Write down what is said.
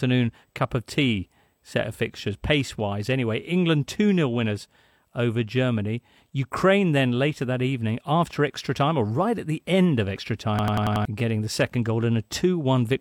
afternoon cup of tea set of fixtures, pace wise. Anyway, England 2 0 winners over Germany. Ukraine then later that evening, after extra time, or right at the end of extra time, getting the second goal in a 2 1